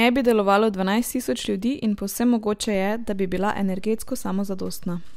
bi delalo dvanajst tisoč ljudi in povsem mogoče je, da bi bila energetsko samozadostna.